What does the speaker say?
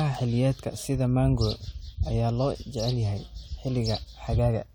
xilliyeedka sida mango ayaa aad loo jecel yahay xilliga xagaaga.